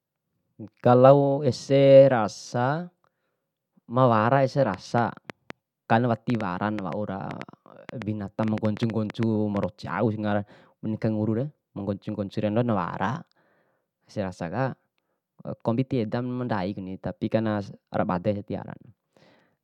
kalau ese rasa, mawara ese rasa, kan wati waran waura binata ma nggoncu nggocu maroci ausi nggarana bune kanguru re, manggocu nggocu endona wara ese rasa ka, kombi ti edam ba ndaikuni tapi kana rabadek tiwaran.